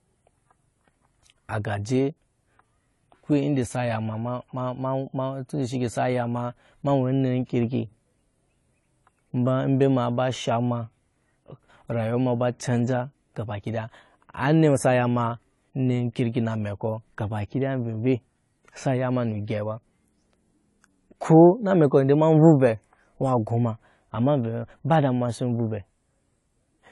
Agaje kwe inde tunde shike sa yama ema we onit kirki embe ma aba shaŋ ema rayuwa ema eba canja gabakidiya anit sa ya ema nit kirki eme amɛkɔ gabakidaya anvevei sa ya ema nu egyei ba ko eme amɛku ende ema vɛ ovɛ awa go ema amma anvevi ba dama ema sin vu ovɛ